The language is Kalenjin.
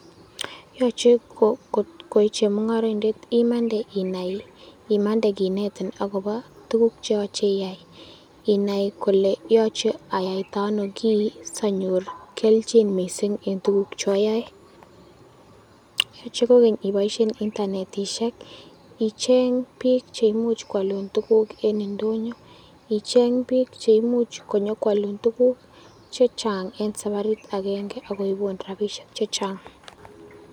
Yoche koi chemung'oroindet imande inai, imande kinetin agobo tuguk che yoche iyai, inai kole yoche ayaita ano kiy sianyor kelchin mising en tuguk che oyoe. Yoche kogeny iboishen internetishek icheng biik che imuch koalun tuguk en ndonyo, icheng biik che imuch konyokoalun tuguk che chang en sabarit agenge ak koibun rabisiek chechang.